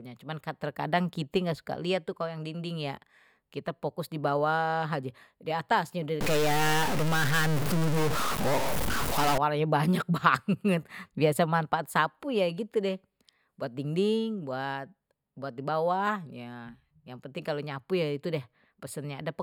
cuman terkadang kite enggak suka lihat tuh kalau yang dinding ya kita fokus di bawah aja di atasnya jadi kayak rumah hantu itu, kolar kolarnye banyak banget biasa manfaat sapu ya gitu deh buat dinding buat, buat di bawah ya yang penting kalau nyapu ya itu deh pesannye ada